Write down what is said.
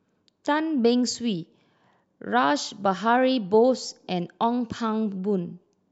Tan Beng Swee Rash Behari Bose and Ong Pang Boon